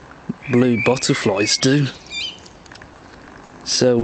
Blue bottle flies do. So